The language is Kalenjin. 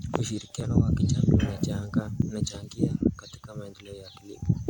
Ushirikiano wa kijamii unachangia katika maendeleo ya kilimo.